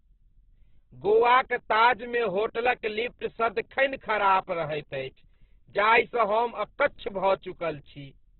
गोवाक ताजमे होटलक लिफ्ट सदिखन खराब रहैत अछि, जाहिसँ हम अक्च्छ भऽ चुकल छी।